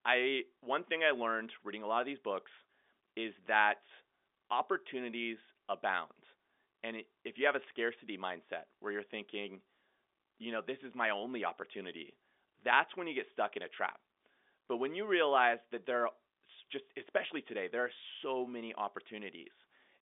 I one thing I learned reading a lot of these books is that opportunities abound. And it, if you have a scarcity mindset where you're thinking, you know, this is my only opportunity, that's when you get stuck in a trap. But when you realize that there just especially today, there are so many opportunities,